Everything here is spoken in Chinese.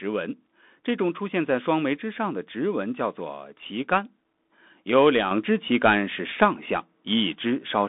直纹。这种出现在双眉之上的直纹叫做旗杆，有两只旗杆是上相，一只稍